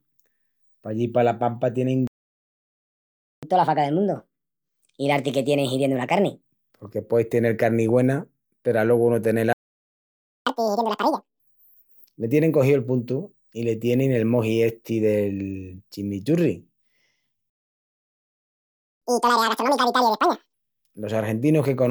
Pallí pala Pampa tienin tolas vacas del mundu. I l'arti que tienin hiziendu la carni. Porque pueis tenel carni güena peru alogu no tenel arti hiziendu la esparrilla. Le tienin cogíu el puntu i le tienin el moji esti del... chimichurri. I tola ereá gastronómica d'Italia i d'España. Los argentinus que